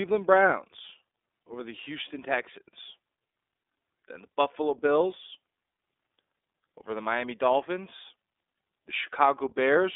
Cleveland Browns over the Houston Texans. Then the Buffalo Bills over the Miami Dolphins the Chicago Bears